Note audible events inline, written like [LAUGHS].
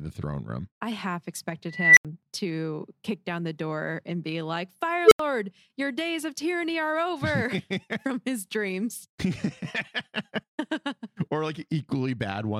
the throne room. I half expected him to kick down the door and be like, Fire Lord, your days of tyranny are over [LAUGHS] from his dreams. [LAUGHS] [LAUGHS] or like equally bad one